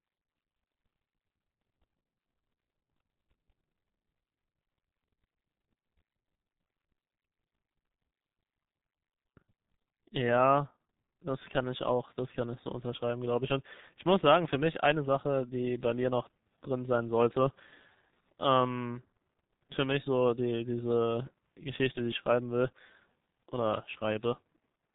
ja, das kann ich auch, das kann ich so unterschreiben, glaube ich. Und ich muss sagen, für mich eine Sache, die bei mir noch drin sein sollte, ähm, für mich so die, diese Geschichte, die ich schreiben will, oder schreibe,